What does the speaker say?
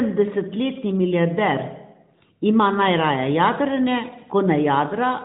Triinsedemdesetletni milijarder ima najraje jadranje, ko ne jadra,